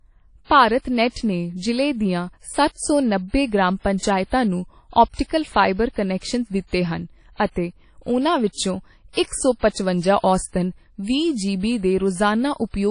ਭਾਰਤਨੈੱਟ ਨੇ ਜ਼ਿਲ੍ਹੇ ਦੀਆਂ ਸੱਤ ਸੌ ਨੱਬੇ ਗ੍ਰਾਮ ਪੰਚਾਇਤਾਂ ਨੂੰ ਔਪਟੀਕਲ ਫਾਈਬਰ ਕਨੈਕਸ਼ਨ ਦਿੱਤੇ ਹਨ ਅਤੇ ਉਨ੍ਹਾਂ ਵਿੱਚੋਂ ਇਕ ਸੌ ਪਚਵੰਜਾ ਔਸਤਨ ਵੀਹ ਜੀਬੀ ਦੇ ਰੌਜ਼ਾਨਾ ਉਪਯੋਗ